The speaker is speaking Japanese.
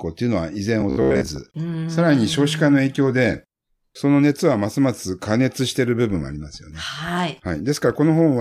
行っていうのは依然衰えず、さらに少子化の影響で、その熱はますます加熱してる部分もありますよね。はい。はい。ですからこの本